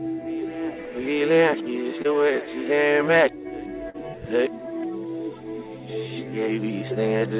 Gillian, still wet, she came back. Yeah, be staying just